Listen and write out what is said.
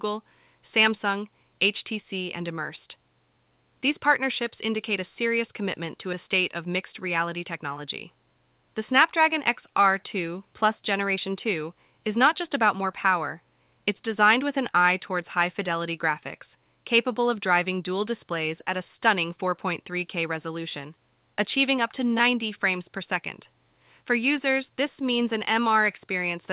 Google, Samsung, HTC, and Immersed. These partnerships indicate a serious commitment to the state of mixed reality technology. The Snapdragon XR2 Plus Generation 2 is not just about more power, it's designed with an eye towards high fidelity graphics, capable of driving dual displays at a stunning 4.3K resolution, achieving up to 90 frames per second. For users, this means an MR experience